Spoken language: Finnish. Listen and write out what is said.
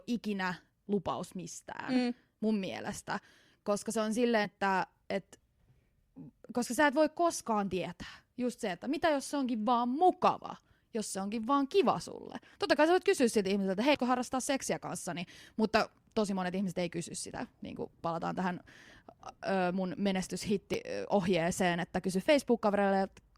ikinä lupaus mistään mm. mun mielestä. Koska se on silleen, että, että koska sä et voi koskaan tietää just se, että mitä jos se onkin vaan mukava jos se onkin vaan kiva sulle. Totta kai sä voit kysyä siltä ihmiseltä, että hei, haluatko harrastaa seksiä kanssani, mutta tosi monet ihmiset ei kysy sitä. Niin kuin palataan tähän ö, mun menestyshitti-ohjeeseen, että kysy Facebook-kavereiltasi,